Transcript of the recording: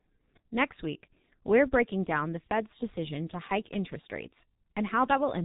Next week, we're breaking down the Fed's decision to hike interest rates and how that will